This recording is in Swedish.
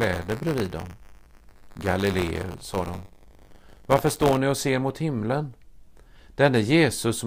kläder bredvid dem. Galileer, sa de. Varför står ni och ser mot himlen? Denne Jesus som